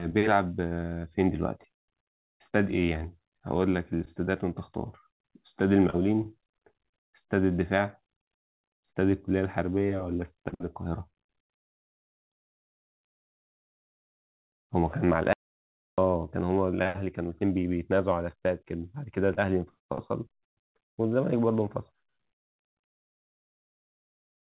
بيلعب آه فين دلوقتي استاد ايه يعني هقول لك الاستادات وانت اختار استاد المقاولين استاد الدفاع استاد الكلية الحربية ولا استاد القاهرة هما كان مع الاهلي اه كان هما الاهلي كانوا الاتنين بي- بيتنازعوا على استاد كده بعد كده الاهلي انفصل والزمالك برضه انفصل